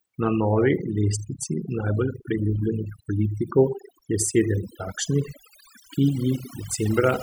Na novi lestvici najbolj priljubljenih politikov je sedem takšnih, ki jih decembra